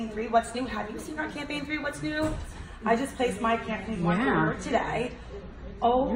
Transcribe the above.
three, what's new? Have you seen our campaign three, what's new? I just placed my campaign one yeah. today. Oh